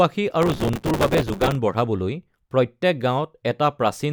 আৰু জন্তুৰ বাবে যোগান বঢ়াবলৈ প্ৰত্যেক গাঁৱত এটা প্ৰাচীন